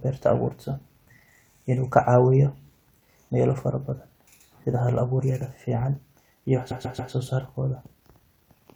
berta awuta inukacawiyo wxayaba mela farabadan sida hal caburya fican sida wax sosarkoda